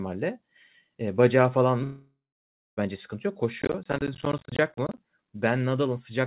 ihtimalle. E, bacağı falan mı? bence sıkıntı yok. Koşuyor. Sen dedin sonra sıcak mı? Ben Nadal'ın sıcaktan